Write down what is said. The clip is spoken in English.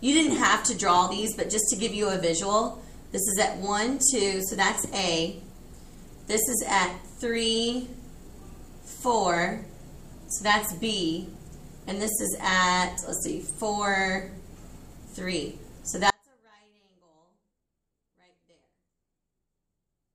you didn't have to draw these, but just to give you a visual, this is at 1, 2, so that's A. This is at 3, 4, so that's B. And this is at, let's see, 4, 3. So that's